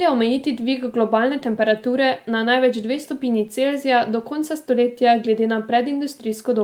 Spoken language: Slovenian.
je omejiti dvig globalne temperature na največ dve stopinji Celzija do konca stoletja glede na predindustrijsko